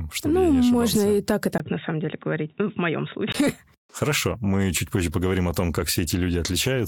чтобы ну, я не можно и так, и так, на самом деле, говорить. Ну, в моем случае. Хорошо, мы чуть позже поговорим о том, как все эти люди отличаются.